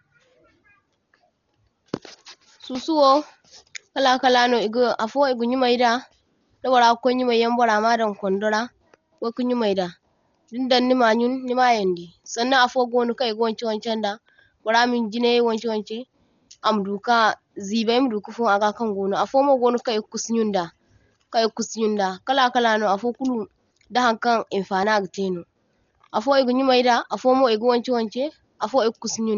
toh Susuwo kala kala no ego, a’fo e’ga yumaida da burra ga kwai yumaiyaŋ burra madaŋ kwaŋdara kwaika yumaida dindan nima yun nima yaŋdi, saŋnaŋ afo gono kaŋ i’ga waŋkai waŋkain da burra minjinai waŋkai waŋkai ama duka zebai maduka fun aga kaŋ gono, a’fo mo gono kaŋ i’ga kusu yunda kaŋ i’ga kusu yunda kala kala no a’fo kulu dahaŋkaŋ infani agatai no, a’fo e’ga yumaida afomo a’ga waŋkai waŋkai a’fo i’ga kusu